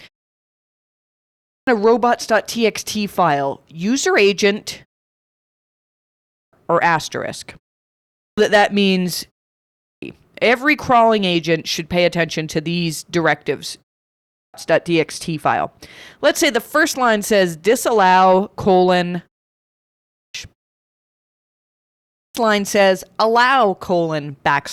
in a robots.txt file user agent or asterisk, that that means Every crawling agent should pay attention to these directives robots.txt file. Let's say the first line says disallow colon line says allow colon